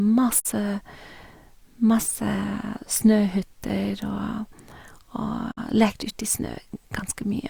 masse masse snøhytter og og lekte uti snøen ganske mye